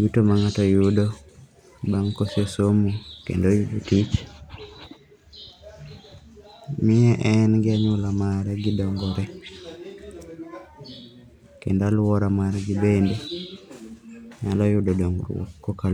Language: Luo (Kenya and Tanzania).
yuto mang'ato yudo bang' kosesomo kendo oyudo tich. miye en gi anyuola mare gidongore kendo alwora margi bende nyalo yudo dongruok kokalo